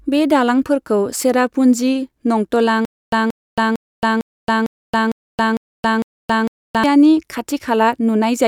बे दालांफोरखौ चेरापुन्जी, नंतलां, जयन्तियानि खाथि खाला नुनाय